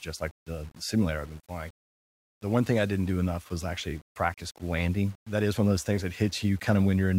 just like the, the simulator I've been flying. The one thing I didn't do enough was actually practice landing. That is one of those things that hits you kind of when you're in